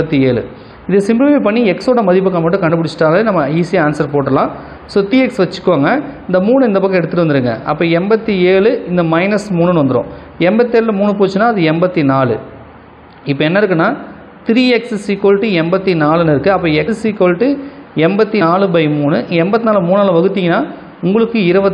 எண்பத்தி ஏழு இதை சிம்பிளிஃபை பண்ணி எக்ஸோட மதிப்பக்கம் மட்டும் கண்டுபிடிச்சிட்டாலே நம்ம ஈஸியாக ஆன்சர் போட்டலாம் ஸோ எக்ஸ் வச்சுக்கோங்க இந்த மூணு இந்த பக்கம் எடுத்துகிட்டு வந்துடுங்க அப்போ எண்பத்தி ஏழு இந்த மைனஸ் மூணுன்னு வந்துடும் எண்பத்தேழில் மூணு போச்சுன்னா அது எண்பத்தி நாலு இப்போ என்ன இருக்குன்னா three x is equal to எண்பத்தி நாலுன்னு இருக்குது அப்போ எக்ஸ் இஸ் ஈக்குவல் டு எண்பத்தி நாலு பை மூணு எண்பத்தி நாலு மூணால் வகுத்திங்கன்னா உங்களுக்கு